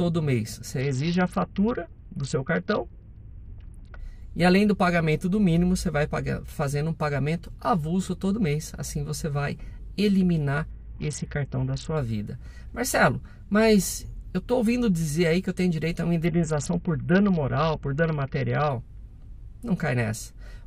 todo mês. Você exige a fatura do seu cartão e além do pagamento do mínimo, você vai pagar, fazendo um pagamento avulso todo mês. Assim você vai eliminar esse cartão da sua vida. Marcelo, mas eu estou ouvindo dizer aí que eu tenho direito a uma indenização por dano moral, por dano material. Não cai nessa.